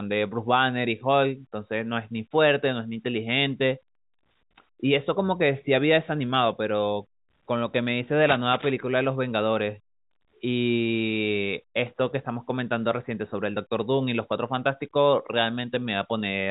de Bruce Banner y Hulk, entonces no es ni fuerte, no es ni inteligente y eso como que sí había desanimado, pero con lo que me dices de la nueva película de Los Vengadores y esto que estamos comentando reciente sobre el Doctor Doom y los Cuatro Fantásticos, realmente me va a poner